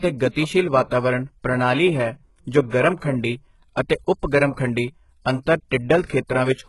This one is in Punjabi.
ਅਤੇ ਗਤੀਸ਼ੀਲ ਵਾਤਾਵਰਣ ਪ੍ਰਣਾਲੀ ਹੈ ਜੋ ਗਰਮ ਖੰਡੀ ਅਤੇ ਉੱਪਗਰਮ ਖੰਡੀ ਅੰਤਰ ਟਿਡਲ ਖੇਤਰਾਂ ਵਿੱਚ